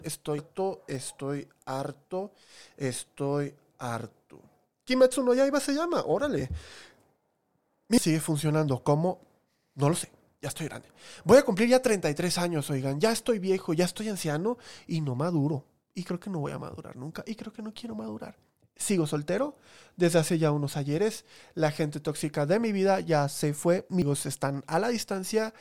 Estoy harto, estoy harto, estoy harto. Kimetsu no Yaiba se llama, órale. Mi sigue funcionando, ¿cómo? No lo sé ya estoy grande. Voy a cumplir ya 33 años, oigan, ya estoy viejo, ya estoy anciano y no maduro. Y creo que no voy a madurar nunca y creo que no quiero madurar. Sigo soltero desde hace ya unos ayeres. La gente tóxica de mi vida ya se fue. Mis amigos están a la distancia